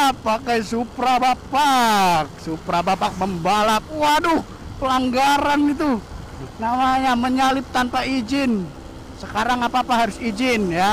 pakai Supra Bapak Supra Bapak membalap Waduh pelanggaran itu namanya menyalip tanpa izin sekarang apa-apa harus izin ya